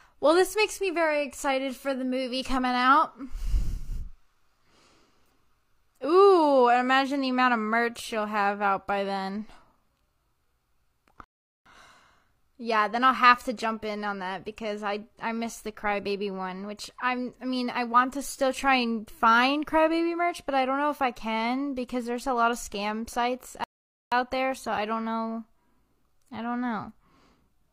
Well, this makes me very excited for the movie coming out. Ooh, imagine the amount of merch she'll have out by then. Yeah, then I'll have to jump in on that because I I missed the Crybaby one, which I'm I mean, I want to still try and find Crybaby merch, but I don't know if I can because there's a lot of scam sites out there, so I don't know. I don't know.